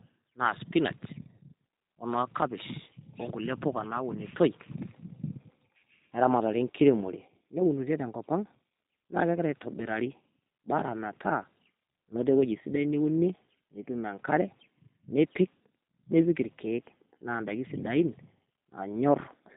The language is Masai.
naa spinach o noo kabiich o nkulee mbukaa naunutoo. Eramatare nkiromore neunore te nkopang naa kejiraa atobirari baraa metaa enotoo ewueji sidai niwuene nituum enkaree nipiik nipiik elkeek. Naa ndaakini sidain naanyorr